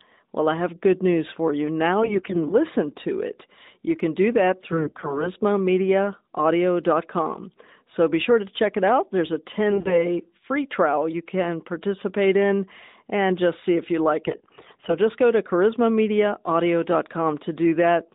well, I have good news for you. Now you can listen to it. You can do that through charismamediaaudio.com. So be sure to check it out. There's a 10 day free trial you can participate in and just see if you like it. So just go to charismamediaaudio.com to do that.